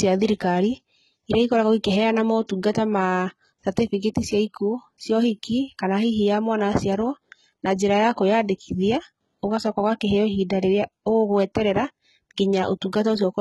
cia thirikari, iria ikoragwo ikĩheana motungata ma certificate cia ikuũ, cia ũhiki kana hihi ya mwana aciarũo na njĩra ya kwĩyandĩkithia, ũgacoka ũgakĩheo ihinda rĩrĩa ũgweterera nginya ũtungata ũcio ũkorũo